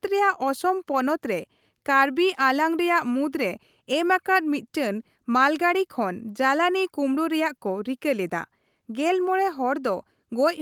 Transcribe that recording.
ᱨᱮᱭᱟᱜ ᱚᱥᱚᱢ ᱯᱚᱱᱚᱛ ᱨᱮ ᱠᱟᱨᱵᱤ ᱟᱝᱞᱟᱝ ᱨᱮᱭᱟᱜ ᱢᱩᱫᱨᱮ ᱮᱢ ᱟᱠᱟᱫ ᱢᱤᱫᱴᱟᱝ ᱢᱟᱞᱜᱟᱹᱰᱤ ᱠᱷᱚᱱ ᱡᱟᱞᱟᱱᱤ ᱠᱩᱢᱲᱩ ᱨᱮᱭᱟᱜ ᱠᱚ ᱨᱤᱠᱟᱹ ᱞᱮᱫᱟ, ᱜᱮᱞ ᱢᱚᱲᱮ ᱦᱚᱲ ᱫᱚ ᱜᱚᱡ